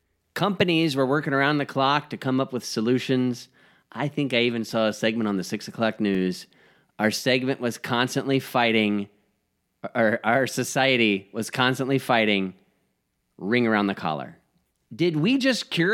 Companies were working around the clock to come up with solutions. I think I even saw a segment on the six o'clock news. Our segment was constantly fighting, or our society was constantly fighting ring around the collar. Did we just cure